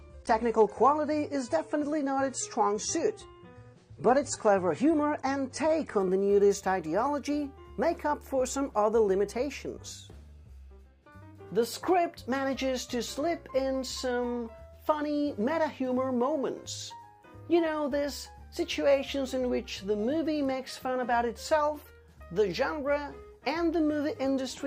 Technical quality is definitely not its strong suit, but its clever humor and take on the nudist ideology make up for some other limitations. The script manages to slip in some funny meta-humor moments. You know, there's situations in which the movie makes fun about itself, the genre, and the movie industry